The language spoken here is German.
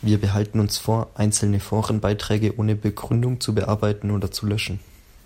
Wir behalten uns vor, einzelne Forenbeiträge ohne Begründung zu bearbeiten oder zu löschen.